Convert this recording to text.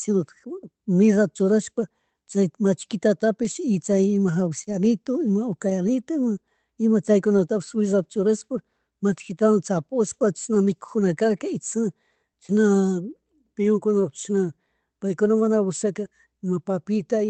shinalatik mishapi chuyrashpa chayta machikitatapish y chay ima jabas yanitu ima ocalita ima, ima chaykunatapish meshapi churashpa machikitawan chpushpa chishna mikujunarkarka y chishna chishna peonkunanajup chishna paykunawan mana abanshasaka ima papita